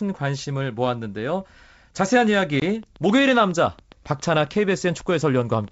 큰 관심을 모았는데요. 자세한 이야기 목요일의 남자 박찬아 KBSN 축구 해설위원과 함께